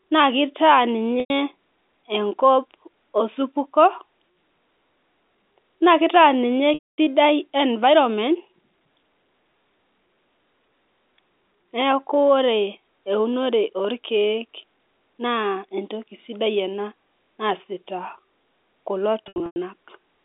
naa kitaa ninye enkop osupuko naa kitaa ninye kisidai environment neeku ore eunore orkiek naa entoki sidai ena naasita kulo tunganak.